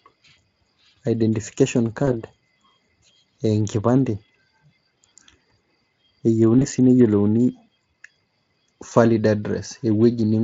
identification card aa enkipande keyieuni sii neyiolonu valid address ewueji